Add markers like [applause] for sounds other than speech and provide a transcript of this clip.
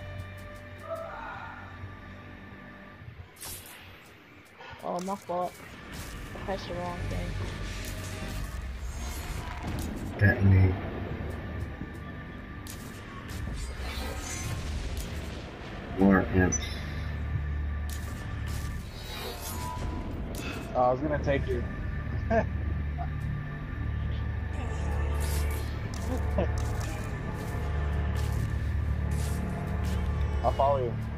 Oh, my fault. I pressed the wrong thing. That me. Oh, I was gonna take you. [laughs] I'll follow you.